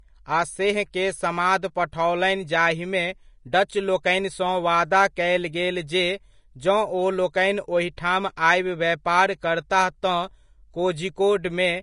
आसेहकेँ समाद पठओलनि जाहिमे डचलोकनिसँ वादा कयल गेल जे जँ ओलोकनि ओहिठाम आबि व्यापार करताह तँ कोझिकोडमे